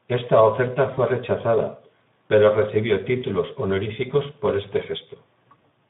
Esta oferta fue rechazada, pero recibió títulos honoríficos por este gesto.